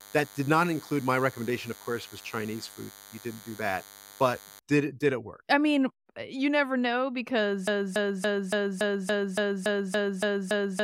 that did not include my recommendation, of course, was Chinese food. You didn't do that but did it did it work? I mean, eh, you never know because